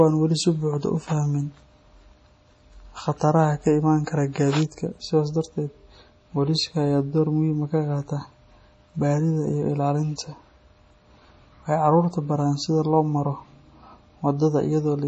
aan wali si buuxda u fahmin khataraha ka imaan kara gaadiidka, sidaas darteed boliska ayaa door muhiim ah ka qaata barida iyo ilaalinta. Waxay caruurta baraan sida loo maro waddada iyadoo la